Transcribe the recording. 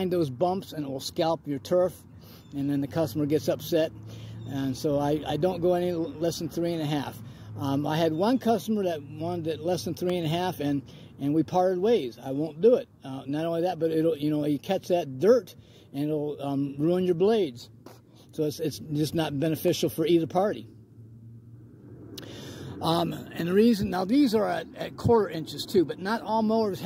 those bumps and it will scalp your turf and then the customer gets upset. And so I, I don't go any less than three and a half. Um, I had one customer that wanted it less than three and a half, and and we parted ways. I won't do it. Uh, not only that, but it'll you know you catch that dirt, and it'll um, ruin your blades. So it's it's just not beneficial for either party. Um, and the reason now these are at, at, quarter inches too, but not all mowers